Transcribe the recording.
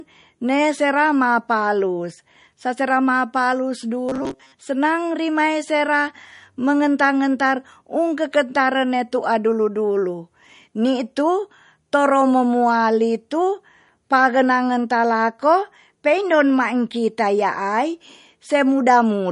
ne sera mapalus. sa sera mapulus dulu senang remai sera mengenta ngentar um kekentaren ne tu'a ne dulu dulu. ni tu toro momuali tu pagenangen ta lako, pe eindon ma en kita nyaai se muda